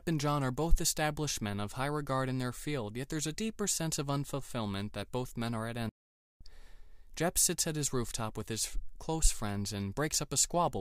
and John are both established men of high regard in their field, yet there's a deeper sense of unfulfillment that both men are at ends Jep sits at his rooftop with his f- close friends and breaks up a squabble